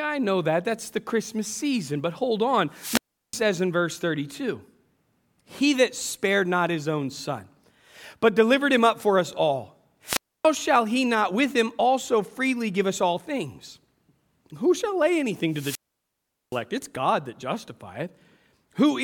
I know that. That's the Christmas season, but hold on. says in verse 32 He that spared not his own son, but delivered him up for us all, shall he not with him also freely give us all things? Who shall lay anything elect? It's God that justifieth. Who